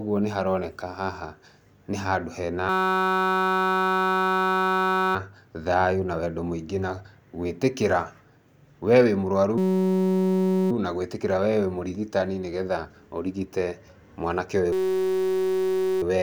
Kwoguo nĩ haroneka haha nĩ handũ hena thayũ na wendo mũingĩ na gwĩtĩkĩra we wĩ mũrwaru na gwĩtĩkĩra we wĩ mũrigitani nĩ getha ũrigite mwanake ũyũ wega.